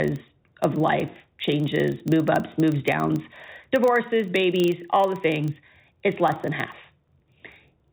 because of life changes, move ups, moves downs, divorces, babies, all the things. It's less than half.